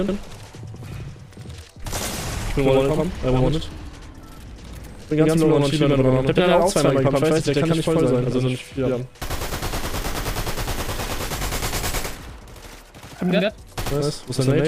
hin. Ich bin One-Hit-Pump. Äh, One-Hit bin ganz im Loch und meine Banane. Ich hab den halt auch zweimal gepumpt. Ich weiß nicht, der kann nicht voll sein. Also nicht viel haben. I'm dead. Nice. Wo ist dein Mate?